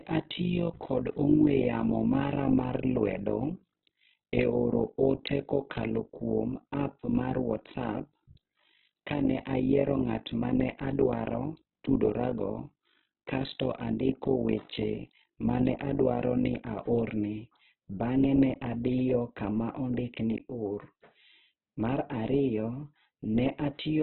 atiyo kod ong'ue yamo mara mar lwedo, eoro ote kokalo kuom ap mar whatsapp, kane ayiero ng'at mane adwaro tudorago, kas to andiko weche mane adwaro ni aorne. Bang'e ne adiyo kama ondik ni or. Mar ariyo, ne atiyo